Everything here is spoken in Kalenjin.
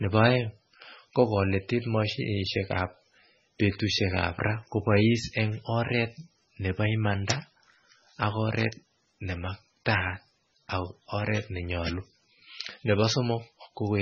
nepo oeng kokolitit moshinishekab betushek kab raa kobois en oret nepo imanda akoret nemaktayat ak oret nenyolu nepo somok kokoik